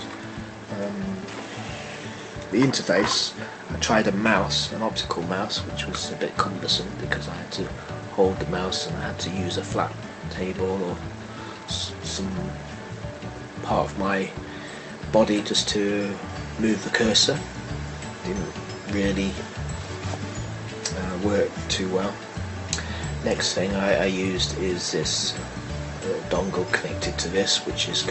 Um, the interface, I tried a mouse, an optical mouse, which was a bit cumbersome because I had to hold the mouse and I had to use a flat table or some part of my body just to move the cursor. Didn't really uh, work too well. Next thing I, I used is this uh, dongle connected to this, which is